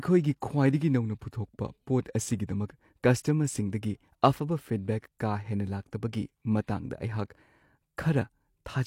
ꯑꯩꯈꯣꯏꯒꯤ ꯈ꯭ꯋꯥꯏꯗꯒꯤ ꯅꯧꯅ ꯄꯨꯊꯣꯛꯄ ꯄꯣꯠ ꯑꯁꯤꯒꯤꯗꯃꯛ ꯀꯁꯇꯃꯔꯁꯤꯡꯗꯒꯤ ꯑꯐꯕ ꯐꯤꯗꯕꯦꯛ ꯀꯥ ꯍꯦꯟꯅ ꯂꯥꯛꯇꯕꯒꯤ ꯃꯇꯥꯡꯗ ꯑꯩꯍꯥꯛ ꯈꯔ